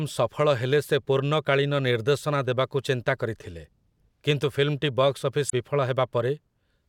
ସଫଳ ହେଲେ ସେ ପୂର୍ଣ୍ଣକାଳୀନ ନିର୍ଦ୍ଦେଶନା ଦେବାକୁ ଚିନ୍ତା କରିଥିଲେ, କିନ୍ତୁ ଫିଲ୍ମଟି ବକ୍ସ ଅଫିସରେ ବିଫଳ ହେବା ପରେ